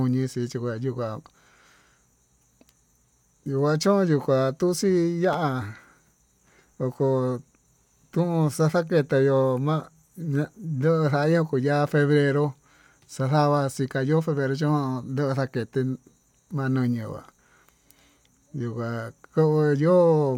ñii ndechikua chikuá yuu kua tonyii kuá tuu xii ya'á, oko tón taxakete yo'ó ma'a xae kuya febreró xaxava chika yo'ó febrero chan nduxa keté manuu yunguá, ndigua konguó yo'o